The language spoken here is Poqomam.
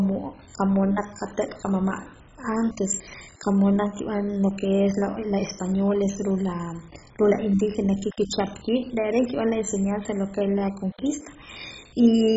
como qa'mood naq qate't qamama' antes qa'mood naq kib'an lo ke es la españoles ruu' la ruu' la indígenas ke kichap kiib' re're nkib'an la enseñanza lo ke es la conquista y